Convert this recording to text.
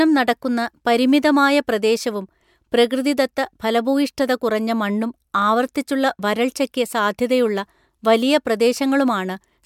നടക്കുന്ന പരിമിതമായ പ്രദേശവും പ്രകൃതിദത്ത ഫലഭൂയിഷ്ഠത കുറഞ്ഞ മണ്ണും ആവർത്തിച്ചുള്ള വരൾച്ചയ്ക്ക് സാധ്യതയുള്ള വലിയ പ്രദേശങ്ങളുമാണ്